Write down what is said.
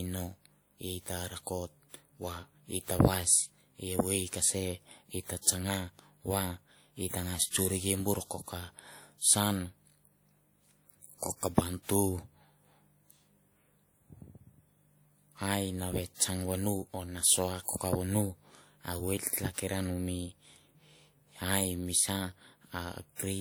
no i ta rakot, va i ta was evoi kese i ta tsanga va i tangas tsorkia bur ko ka saun ko kaba natu ai na ve tsang vono o na soa ko ka vono, evoi t'lakiran mi ai misa a creatim